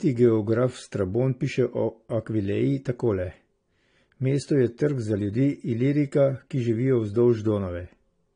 geograf Strabon piše o Akvileji takole: 'Mesto je trg za ljudi Ilirika, ki živijo vzdolž Donave.